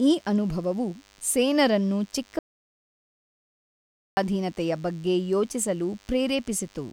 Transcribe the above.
ಈ ಅನುಭವವು ಸೇನರನ್ನು ಚಿಕ್ಕ ಪರಾಧೀನತೆಯ ಬಗ್ಗೆ ಯೋಚಿಸಲು ಪ್ರೇರೇಪಿಸಿತು.